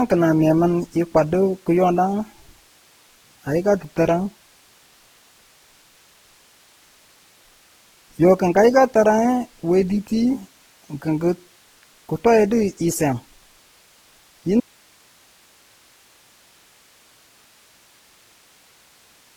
kima memi ki n kwadu ki yodenge a yikatu tereng yo kin kayika terengu we diti n kin ki̱ twayedu n sem yinu